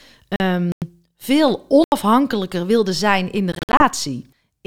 ehm, veel onafhankelijker wilde zijn in de relatie.